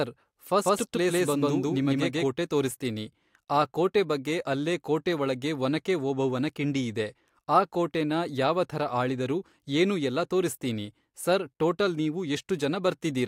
First place ಬಂದು ನಿಮಗೆ ಕೋಟೆ ತೋರ್ಸ್ತೀನಿ ಆ ಕೋಟೆ ಬಗ್ಗೆ ಅಲ್ಲೇ ಕೋಟೆ ಒಳಗೆ ಒನಕೆ ಓಬವ್ವನ ಕಿಂಡಿ ಇದೆ ಆ ಕೋಟೇನ ಯಾವ ಥರ ಆಳಿದರು ಏನು ಎಲ್ಲ ತೋರ್ಸ್ತೀನಿ ಸರ್ ಟೋಟಲ್ ನೀವು ಎಷ್ಟು ಜನ ಬರ್ತಿದ್ದೀರಾ.